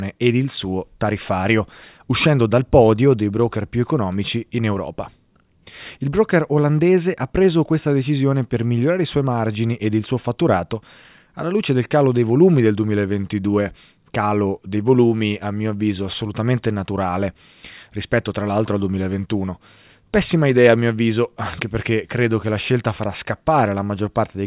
ed il suo tariffario, uscendo dal podio dei broker più economici in Europa. Il broker olandese ha preso questa decisione per migliorare i suoi margini ed il suo fatturato alla luce del calo dei volumi del 2022 calo dei volumi a mio avviso assolutamente naturale rispetto tra l'altro al 2021. Pessima idea a mio avviso, anche perché credo che la scelta farà scappare la maggior parte dei